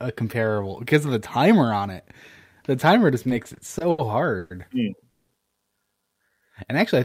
a comparable because of the timer on it. The timer just makes it so hard. Mm. And actually, I